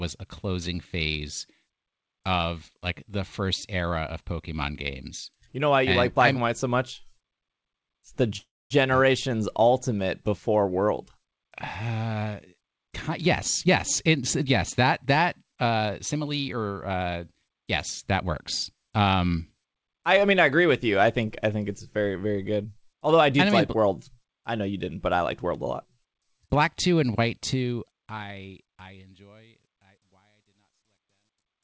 was a closing phase of like the first era of Pokemon games. You know why you and like black and white so much? It's the generation's ultimate before world. Uh, yes, yes, it, yes. That that uh, simile or uh, yes, that works. Um, I, I mean, I agree with you. I think I think it's very very good. Although I do like World. I know you didn't, but I liked World a lot. Black two and White two. I I enjoy. I why I did not select them is because it's